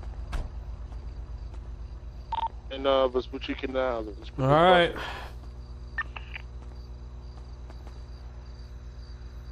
In uh, Vespucci Canal. All right.